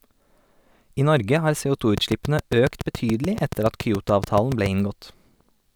I Norge har CO2-utslippene økt betydelig etter at Kyoto-avtalen ble inngått.